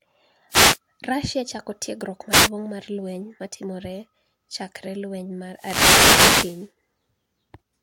Russia chako tiegruok maduonig' mar lweniy ma ni e otimore chakre lweniy mar ariyo mar piniy